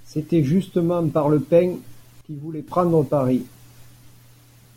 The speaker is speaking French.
C'était justement par le pain qu'il voulait prendre Paris.